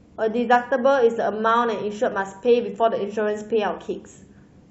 a deductible is the amount an insured must pay before the insurance payout kicks